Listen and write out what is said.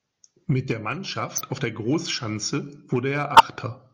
Mit der Mannschaft auf der Großschanze wurde er Achter.